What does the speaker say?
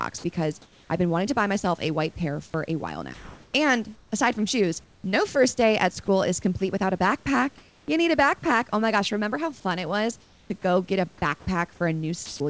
because I've been wanting to buy myself a white pair for a while now. And aside from shoes, no first day at school is complete without a backpack. You need a backpack. Oh my gosh, remember how fun it was to go get a backpack for a new school